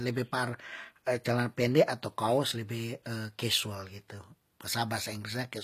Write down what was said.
lebe par celana pendek atau kaos lebe casual bahasa inggrisnya